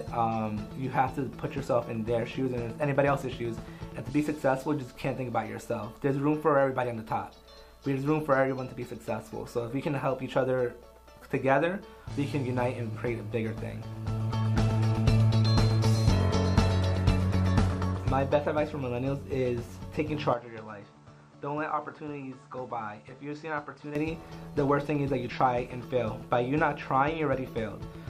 um, you have to put yourself in their shoes and anybody else's shoes. And to be successful, you just can't think about yourself. There's room for everybody on the top. There's room for everyone to be successful. So if we can help each other Together, we can unite and create a bigger thing. My best advice for millennials is taking charge of your life. Don't let opportunities go by. If you see an opportunity, the worst thing is that you try and fail. By you not trying, you already failed.